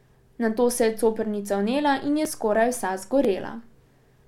Nato se je coprnica vnela in je skoraj vsa zgorela.